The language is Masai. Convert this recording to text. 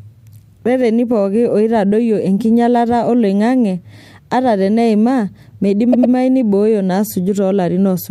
Reteni pooki oitadoyio enkinyialata oloing'ang'e, ata teneima, meidimayu neibooyo naasuju toolarin